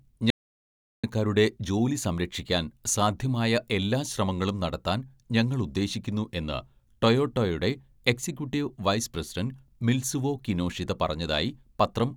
ജീവനക്കാരുടെ ജോലി സംരക്ഷിക്കാൻ സാധ്യമായ എല്ലാ ശ്രമങ്ങളും നടത്താൻ ഞങ്ങൾ ഉദ്ദേശിക്കുന്നു' എന്ന് ടൊയോട്ടയുടെ executive vice president Mitsuo Kinoshita പറഞ്ഞതായി പത്രം